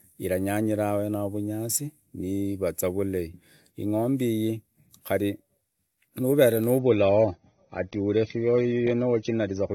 ilanyanyira wenao vunyusi niyivatsa vulayi ingombe iyii nuvaa noruko ati urashiree ingombe yiyo niwacha nalisia